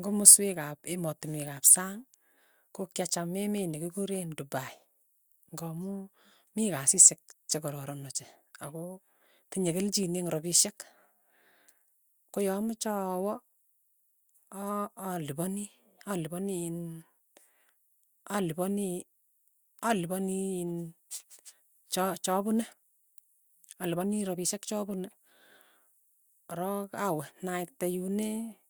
komaswek ap emotinwek ap sang, ko kyacham emet nekikuren dubai, ng'amu mi kasishek chekororon ochei, ako tinyei kelchin eng' rapishek, koyaameche awa a- alipani alipani iin alipani iin cho cho pune, alipani rapishek cha pune, korook awe, naitite yun ee,